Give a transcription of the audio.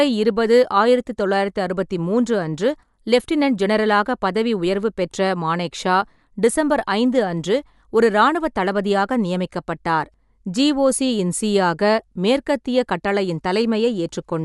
இருபது, ஆயிரத்து தொள்ளாயிரத்து அறுபத்தி மூன்று அன்று லெப்டினென்ட் ஜெனரலாக பதவி உயர்வு பெற்ற மானேக்ஷா டிசம்பர் ஐந்து அன்று ஒரு இராணுவத் தளபதியாக நியமிக்கப்பட்டார், ஜிஓசி-இன்-சி ஆக மேற்கத்திய கட்டளையின் தலைமையை ஏற்றுக்கொண்டார்.